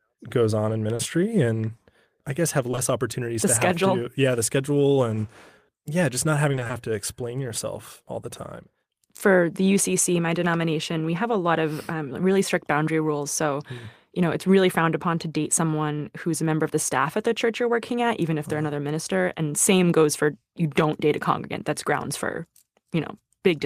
goes on in ministry and I guess have less opportunities the to schedule. have to yeah, the schedule and yeah, just not having to have to explain yourself all the time. For the UCC, my denomination, we have a lot of um, really strict boundary rules. So, mm. you know, it's really frowned upon to date someone who's a member of the staff at the church you're working at, even if they're oh. another minister. And same goes for you don't date a congregant. That's grounds for, you know, big